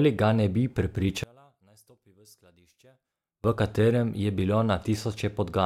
ga ne bi prepričala, naj stopi v skladišče, v katerem je bilo na tisoče podgan.